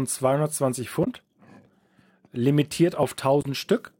220 Pfund. Limitiert auf 1000 Stück.